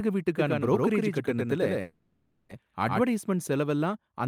வீட்டுக்கான brokerage கட்டணத்துல advertisement செலவெல்லாம்